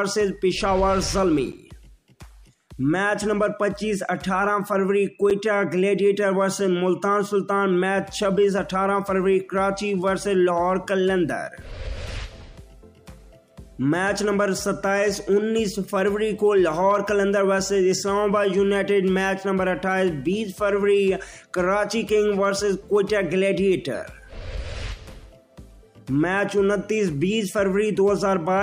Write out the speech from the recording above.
versus Peshawar Zalmi match number 25 18 फरवरी Quetta gladiator versus Multan Sultan match 26 18 फरवरी Karachi versus Lahore Qalandar match number 27 19 फरवरी को Lahore Qalandar versus Islamabad united match number 28 20 फरवरी Karachi king versus Quetta gladiator match उनतीस बीस फरवरी 2022